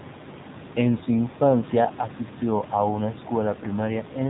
En su infancia asistió a una escuela primaria en